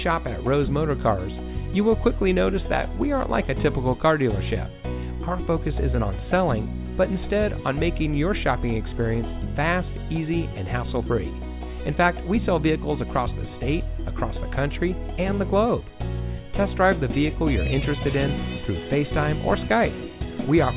shop at Rose Motorcars, you will quickly notice that we aren't like a typical car dealership. Our focus isn't on selling, but instead on making your shopping experience fast, easy, and hassle free. In fact, we sell vehicles across the state, across the country, and the globe. Test drive the vehicle you're interested in through FaceTime or Skype. We